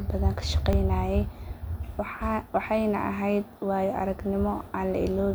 badan ka shaqeynayay waxaana ahayd waayo aragnimo aan la iloobi